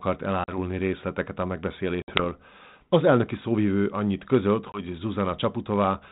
akart elárulni részleteket a megbeszélésről. Az elnöki szóvivő annyit közölt, hogy Zuzana Csaputová